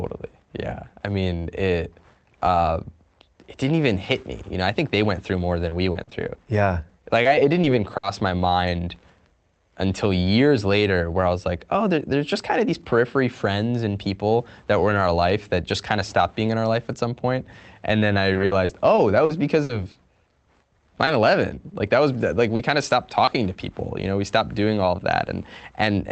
totally. Yeah. I mean, it uh, it didn't even hit me. You know, I think they went through more than we went through. Yeah. Like I, it didn't even cross my mind until years later where I was like, oh, there, there's just kind of these periphery friends and people that were in our life that just kind of stopped being in our life at some point. And then I realized, oh, that was because of 9/11. Like that was like we kind of stopped talking to people. You know, we stopped doing all of that, and and